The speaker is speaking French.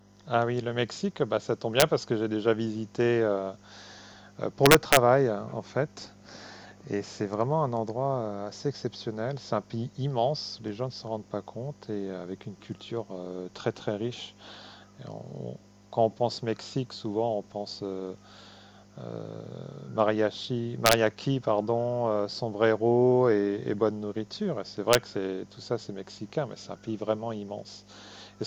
Ah oui, le Mexique, bah, ça tombe bien parce que j'ai déjà visité euh, euh, pour le travail, hein, en fait. Et c'est vraiment un endroit euh, assez exceptionnel. C'est un pays immense, les gens ne s'en rendent pas compte et euh, avec une culture euh, très très riche. Et on- quand on pense Mexique, souvent on pense euh, euh, mariachi, mariachi, pardon, euh, sombrero et, et bonne nourriture. Et C'est vrai que c'est tout ça, c'est mexicain, mais c'est un pays vraiment immense. Est-ce